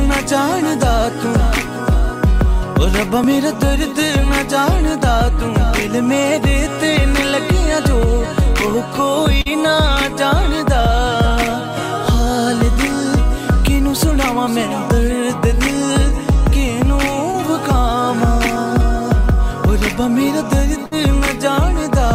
ਨਾ ਜਾਣਦਾ ਤੂੰ ਓ ਰੱਬਾ ਮੇਰਾ ਦਰਦ ਨਾ ਜਾਣਦਾ ਤੂੰ ਦਿਲ ਮੇਰੇ ਤੇ ਨ ਲੱਗਿਆ ਜੋ ਉਹ ਕੋਈ ਨਾ ਜਾਣਦਾ ਹਾਲ ਦਿਲ ਕਿਨੂੰ ਸੁਣਾਵਾਂ ਮੈਂ ਦਰਦ ਦਿਲ ਕਿਨੂੰ ਵਕਾਵਾਂ ਓ ਰੱਬਾ ਮੇਰਾ ਦਰਦ ਨਾ